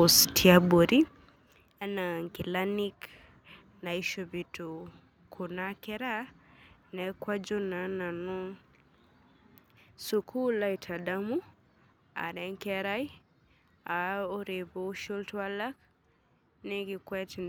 pus tiabori ena inkilanik naishopito kuna kera, niaku ajo na nanu sukul aitadamu ara enkerai aa ore pe oshi oltuala nikikwet